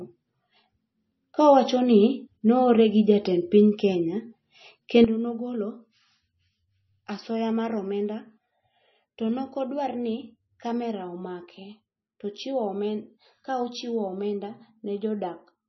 kowachoni, noore gi jatend piny Kenya, kendo nogolo asoya mar omenda. Tonokodwar ni camera omake tochiwo ka ochiwo omenda ne jodak